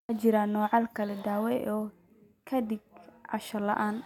Waxaa jira noocyo kala duwan oo kaadi-ceshad la'aan.